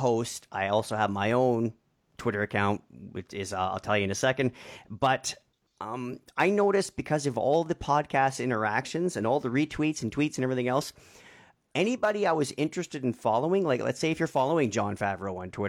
co-host, I also have my own Twitter account, which is uh, I'll tell you in a second. But um, I noticed because of all the podcast interactions and all the retweets and tweets and everything else, anybody I was interested in following, like let's say if you're following Jon Favreau on Twitter,